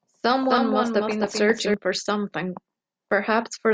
Someone must have been searching for something — perhaps for